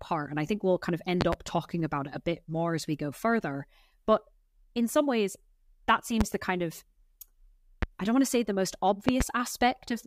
part, and I think we'll kind of end up talking about it a bit more as we go further. But in some ways, that seems the kind of I don't want to say the most obvious aspect of